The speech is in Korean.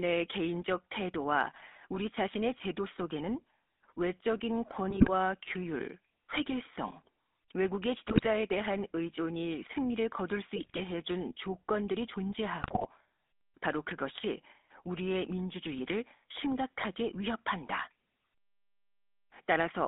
개인적 태도와 우리 자신의 제도 속에는 외적인 권위와 규율, 획일성, 외국의 지도자에 대한 의존이 승리를 거둘 수 있게 해준 조건들이 존재하고 바로 그것이 우리의 민주주의를 심각하게 위협한다. 따라서